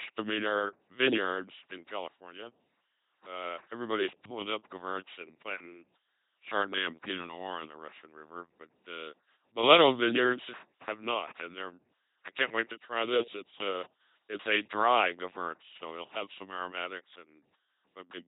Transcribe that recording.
Gewurztraminer vineyards in California. Uh, everybody's pulling up Gewurz and planting Chardonnay and Pinot Noir in the Russian River, but uh, vineyards have not, and they're. I can't wait to try this. It's uh, it's a dry Gewurz, so it'll have some aromatics and but be